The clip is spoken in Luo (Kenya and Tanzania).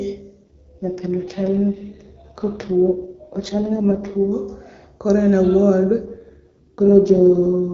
nyathino chal kotuo, ochal ngama tuo, koro en e ward, koro jo